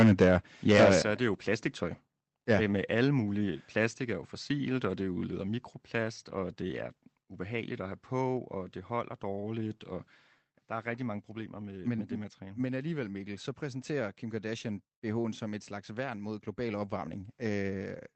der. Ja, og så er det jo plastiktøj. Ja. Det øh, med alle mulige. Plastik er jo fossilt, og det udleder mikroplast, og det er ubehageligt at have på, og det holder dårligt, og der er rigtig mange problemer med, men, med det med at Men alligevel, Mikkel, så præsenterer Kim Kardashian BH'en som et slags værn mod global opvarmning. Øh,